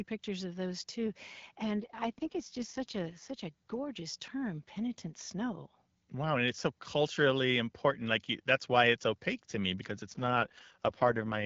pictures of those too, and I think it's just such a such a gorgeous term, penitent snow. Wow, and it's so culturally important. Like you, that's why it's opaque to me because it's not a part of my